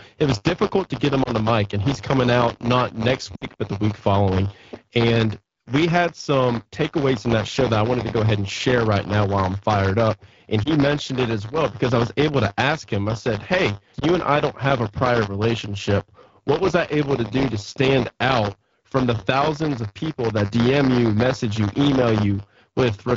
it was difficult to get him on the mic. And he's coming out not next week, but the week following. And we had some takeaways in that show that I wanted to go ahead and share right now while I'm fired up. And he mentioned it as well because I was able to ask him, I said, Hey, you and I don't have a prior relationship. What was I able to do to stand out from the thousands of people that DM you, message you, email you with